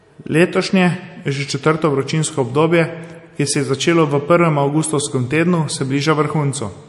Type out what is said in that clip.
Letošnje že četrto vročinsko obdobje, ki se je začelo v prvem avgustovskem tednu, se bliža vrhuncu.